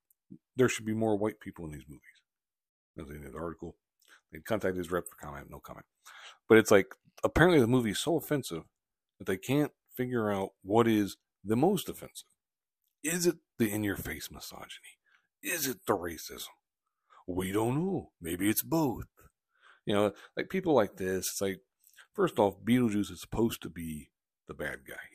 there should be more white people in these movies. That's the end of the article. They contacted his rep for comment, no comment. But it's like apparently the movie is so offensive that they can't figure out what is the most offensive. Is it the in your face misogyny? Is it the racism? We don't know. Maybe it's both. You know, like people like this, it's like, first off, Beetlejuice is supposed to be the bad guy.